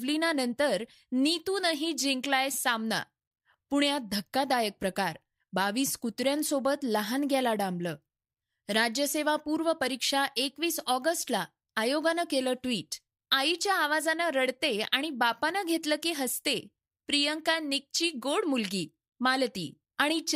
लोव्हलिनानंतर नीतूनही जिंकलाय सामना पुण्यात धक्कादायक प्रकार बावीस कुत्र्यांसोबत लहान लहानग्याला डांबलं राज्यसेवा पूर्व परीक्षा एकवीस ऑगस्टला आयोगानं केलं ट्विट आईच्या आवाजानं रडते आणि बापानं घेतलं की हसते प्रियंका निकची गोड मुलगी मालती आणि